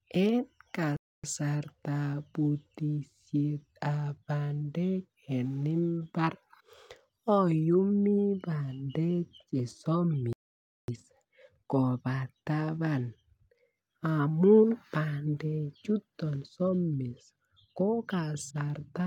En kasartab Butet ab bandek en mbar ayumi bandek chesomis koba taban amun bandek chesomis ko kasarta